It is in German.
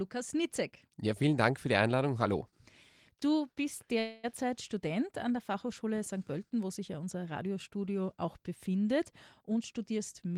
Lukas Nitzek. Ja, vielen Dank für die Einladung. Hallo. Du bist derzeit Student an der Fachhochschule St. Pölten, wo sich ja unser Radiostudio auch befindet und studierst